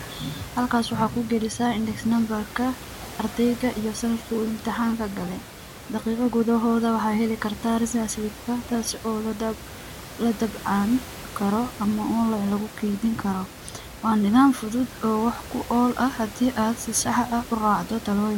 Halkaas waxaa ku gelisaa index number ka, ardheyga iyo sannad kuu imtixaan ka galay. Daqiiqa gudahooda waxaa heli kartaa result slip ka taasi oo la daba la dabcan karo ama online lagu kiidinkaro. Waa nidaam fuduud oo wax ku ol ah haddii aad sax ah u raacdo